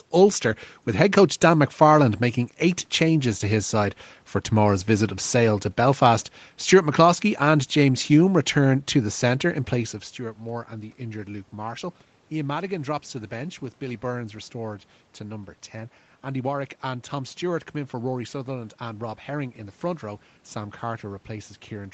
Ulster, with head coach Dan McFarland making eight changes to his side for tomorrow's visit of Sale to Belfast. Stuart McCloskey and James Hume return to the centre in place of Stuart Moore and the injured Luke Marshall. Ian Madigan drops to the bench with Billy Burns restored to number 10. Andy Warwick and Tom Stewart come in for Rory Sutherland and Rob Herring in the front row. Sam Carter replaces Kieran